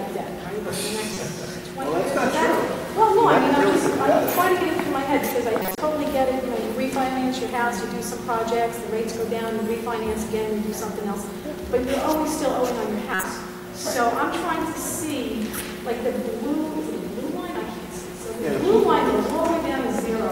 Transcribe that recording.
of debt, right? the next 20 well, that's not true. Well, no, I mean, I'm just, I'm trying to get it through my head because I, I totally get it. You know, you refinance your house, you do some projects, the rates go down, you refinance again, you do something else. But you're always still owing on your house. So I'm trying to see, like, the blue